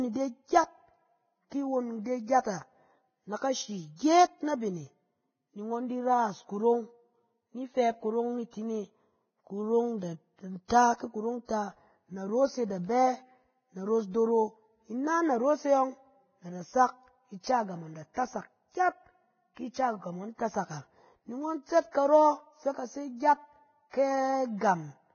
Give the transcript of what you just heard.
ide gyet, ki won ide gyet e, na kashi gyat na ben e, ni ngɔn di ras kurong, ni fɛt kurong natin e, kurong da da- ta, ki kurong ta, naros e da bɛ, naros doro, ina naros e yɔng da sak ica gam ngɔn da tasak gyet. Ki ica gam ngɔn tasak a, ni ngɔn tsɛt karɔ fɛ ka se gyet, kɛ agam